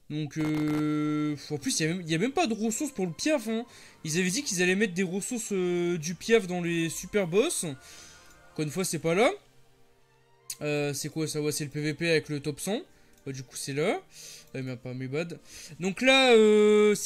Donc, euh, en plus, il n'y a, même pas de ressources pour le piaf. Hein. Ils avaient dit qu'ils allaient mettre des ressources euh, du piaf dans les Super Boss. Encore une fois, c'est pas là. Euh, c'est quoi ça C'est le PVP avec le top 100. Bah, du coup, c'est là. Ah, mais pas mes bad. Donc là, c'est